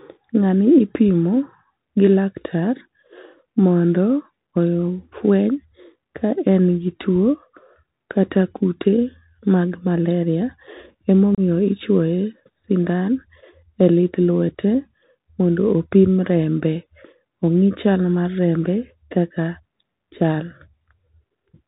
ng'ani ipimo gi laktar mondo ofweny ka en gi tuo kata kute mag malaria . Emomiyo ichuoye sindan e lith lwete mondo opim rembe, ong'i chal mar rembe kaka chal.